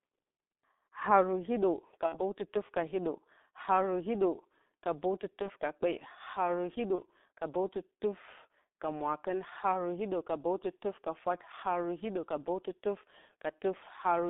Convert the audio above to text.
haru hiɗǝ ka bǝwtǝ fwat ka tukǝltaka haru hiɗǝ ka bǝwtǝ fwat ka tukolokpe haru hiɗǝ ka bǝwtǝ fwat ka fwafwat haru hiɗǝ ka bǝwtǝ fwat ka dombido haru hiɗǝ ka bǝwtɨ tuf haru hiɗǝ ka bǝwtɨ tuf ka hiɗo haru hiɗǝ ka bǝwtɨ tuf ka kpe haru hiɗǝ ka bǝwtɨ tuf ka mwakɨn haru hiɗǝ ka bǝwtɨ tuf ka fwat haru hiɗǝ ka bǝwtɨ tuf ka tuf haru